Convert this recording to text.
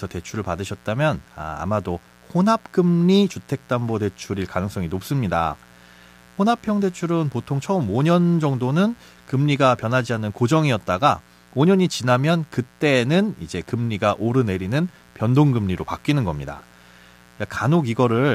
대출을 받으셨다면 아, 아마도 혼합금리 주택담보대출일 가능성이 높습니다. 혼합형 대출은 보통 처음 5년 정도는 금리가 변하지 않는 고정이었다가 5년이 지나면 그때는 이제 금리가 오르내리는 변동금리로 바뀌는 겁니다. 그러니까 간혹 이거를